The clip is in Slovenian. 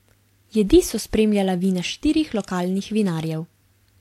Jedi so spremljala vina štirih lokalnih vinarjev.